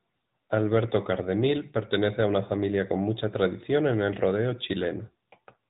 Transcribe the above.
Alberto Cardemil pertenece a una familia con mucha tradición en el rodeo chileno.